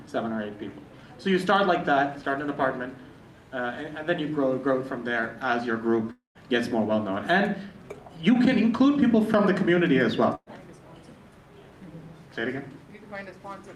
seven or eight people. So you start like that, start in an apartment, uh, and, and, then you grow, grow from there as your group gets more well known. And you can include people from the community as well. Say it again. You need to find a sponsor